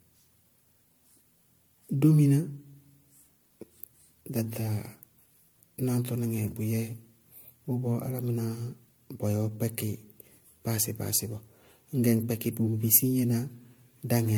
Dóminá, ɖaɖa náñtɔnɩŋɛɛ bʋ yɛ bʋ bɔɔ álámɩnáá bɔyɛ ɔɔ kpɛkɩ báasé-báasé bɔɔ. ñ ŋñgɛ ñ kpɛkí, bʋ bisí ñ yɛná dáŋɛ